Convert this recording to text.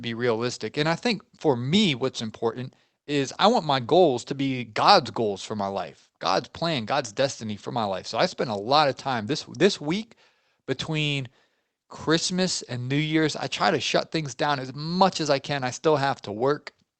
be realistic and i think for me what's important is i want my goals to be god's goals for my life god's plan god's destiny for my life so i spent a lot of time this this week between christmas and new year's i try to shut things down as much as i can i still have to work